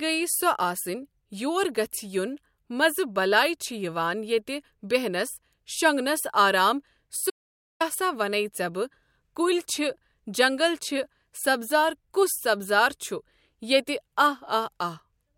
گٔیے سۄ آسٕنۍ یور گَژھِ یُن مَزٕ بَلاے چھِ یِوان ییٚتہِ بیٚہنَس شۄنٛگنَس آرام ,سُہ کیاہ سا وَنَے ژےٚ بہٕ کُلۍ چھِ جنٛگل چھِ سبزار کُس سبزار چھُ ییٚتہِ آہ آہ آہ۔